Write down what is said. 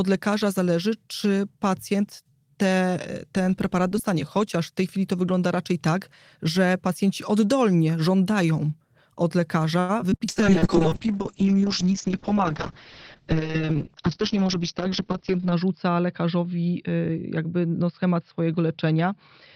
od lekarza zależy, czy pacjent te, ten preparat dostanie. Chociaż w tej chwili to wygląda raczej tak, że pacjenci oddolnie żądają od lekarza wypisania konopi, bo im już nic nie pomaga. A to też nie może być tak, że pacjent narzuca lekarzowi y, jakby no schemat swojego leczenia,